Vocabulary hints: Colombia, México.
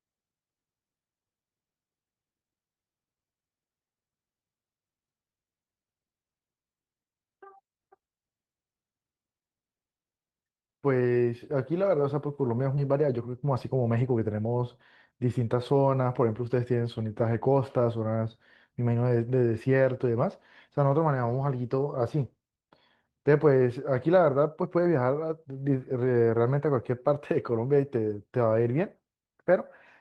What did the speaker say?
Pues aquí la verdad, o sea, pues Colombia es variado. Yo creo que como así como México, que tenemos distintas zonas. Por ejemplo, ustedes tienen zonitas de costa, zonas, me imagino, de, de desierto y demás. O sea, nosotros manejamos algo así. Entonces, pues aquí la verdad, pues puedes viajar a- di- re- realmente a cualquier parte de Colombia y te, te va a ir bien. Pero,